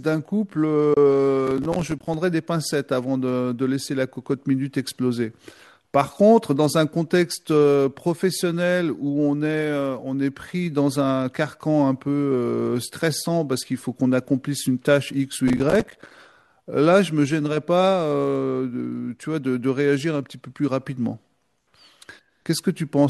d'un couple, euh, non, je prendrais des pincettes avant de, de laisser la cocotte minute exploser. Par contre, dans un contexte euh, professionnel où on est, euh, on est pris dans un carcan un peu euh, stressant parce qu'il faut qu'on accomplisse une tâche X ou Y, là, je me gênerais pas, euh, de- tu vois, de, de réagir un petit peu plus rapidement. Qu'est-ce que tu penses?